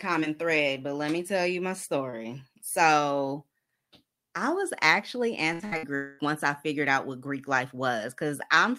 common thread, but let me tell you my story. So I was actually anti Greek once I figured out what Greek life was because I'm